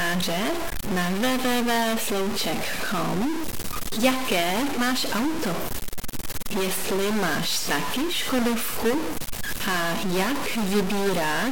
na www.slouček.com, jaké máš auto. Jestli máš taky Škodovku a jak vybíráš